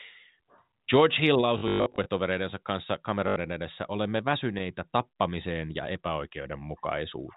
George Hill lausui joukkuetovereidensa kanssa kameroiden edessä, olemme väsyneitä tappamiseen ja epäoikeudenmukaisuuteen